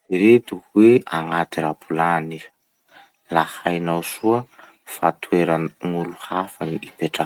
Eritsereto hoe agnaty roplany iha, la hainao soa fa toera gn'olo hafa gny ipetrahanao.